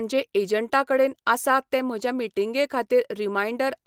सांजे ऐजंटाकडेन आसा ते म्हज्या मिटींगेखातीर रीमाइन्डर